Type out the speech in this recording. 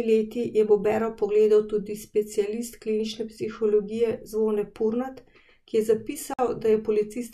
leti je Bobero pregledal tudi specialist klinične psihologije Zvone Purnat, ki je zapisal, da je policist